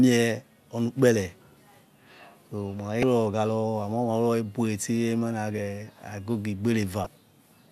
onu kpereh so makhakheruro gharo amoi makhe rurokhe buetsi eminakhe agogi igbe re eva